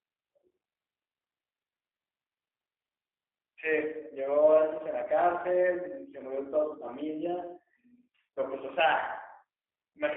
Sí, llevó años en la cárcel, se murió toda su familia, pero pues, o sea, imagi-